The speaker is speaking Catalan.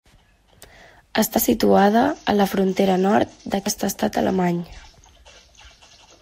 Està situada a la frontera nord d'aquest estat alemany.